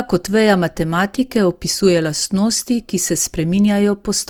kot veja matematike opisuje lastnosti, ki se spreminjajo po